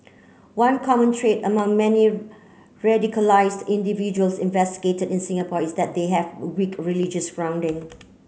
one common trait among many radicalised individuals investigated in Singapore is that they have weak religious grounding